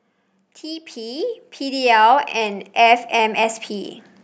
T P P D L and F M S P